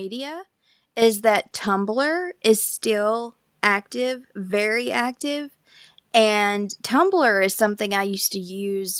media is that Tumblr is still active, very active. And Tumblr is something I used to use